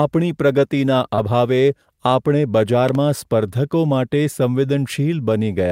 આપણી પ્રગતિના અભાવે આપણે બજારમાં સ્પર્ધકો માટે સંવેદનશીલ બની ગયા